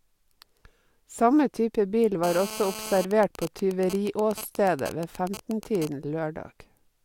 Samme type bil var også observert på tyveriåstedet ved 15-tiden lørdag.